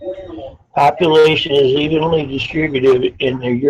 Population is evenly distributed in the